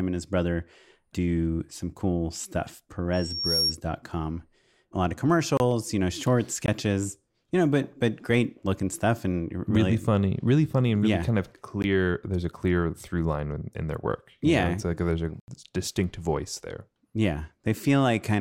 Him and his brother do some cool stuff. PerezBros.com. A lot of commercials, you know, short sketches, you know, but but great looking stuff and really, really funny, really funny, and really yeah. kind of clear. There's a clear through line in, in their work. Yeah, know? it's like there's a distinct voice there. Yeah, they feel like kind